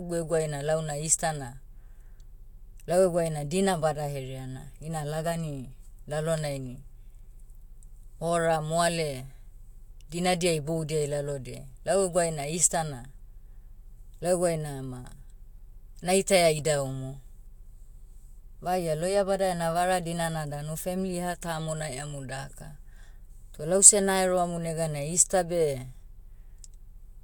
eguai na launa easter na, lau eguai na dina bada hereana. Ina lagani, lalonai ni, hora moale, dinadia iboudiai lalodiai. Lau eguai na easter na, lau eguai nama, naitaia idaumu. Vaia lohiabada ena vara dinana danu femli eha tamonaiamu daka. Toh lause naeroamu neganai easter beh,